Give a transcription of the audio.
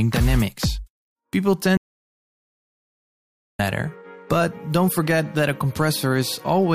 dynamics. People tend matter, but don't forget that a compressor is always